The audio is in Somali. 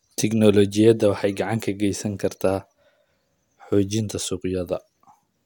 Tiknoolajiyadu waxay gacan ka geysan kartaa xoojinta suuqyada.